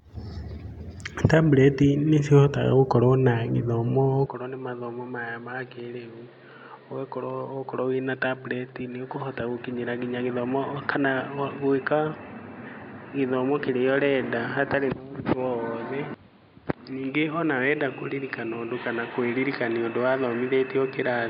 Tabureti nĩ cihotaga gũkorwo na ithomo okorwo nĩ mathomo maya ma kĩĩrĩu, okorwo wĩna tabureti nĩ ũkũhota gũkinyyĩra gĩthomo kana gwĩka gĩthomo kĩrĩa ũrenda hatarĩ mũhĩnga o wothe. Ningĩ wenda kũririkana ũndũ kana kwĩririkania ũndũ wa thomithĩtio kĩrathi,